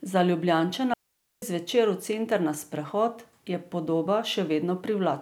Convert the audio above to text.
Za Ljubljančana, zvečer v center na sprehod, je podoba še vedno privlačna.